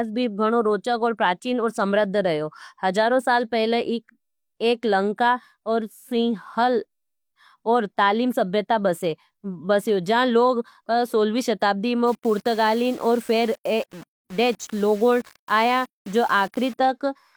भी घणो रोचक और प्राचीन और समृद्ध रहयो। हजारों साल पहले एक लंका और सिंहल और तालिम सभयता बसे। फिर सौलहवी शताब्दी में पूर्तगालीं और एक डेच लोगोड आया जो आखरी तक